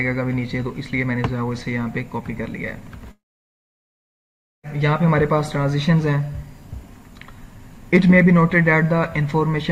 कभी नीचे तो इसलिए मैंने जो है वो इसे यहाँ पे कॉपी कर लिया है यहाँ पे हमारे पास ट्रांजिशन हैं may be noted at the information